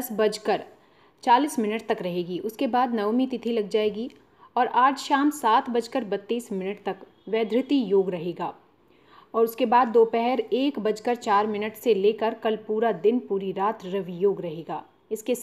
बजकर चालीस मिनट तक रहेगी उसके बाद नवमी तिथि लग जाएगी और आज शाम सात बजकर बत्तीस मिनट तक वैधृति योग रहेगा और उसके बाद दोपहर एक बजकर चार मिनट से लेकर कल पूरा दिन पूरी रात रवि योग रहेगा इसके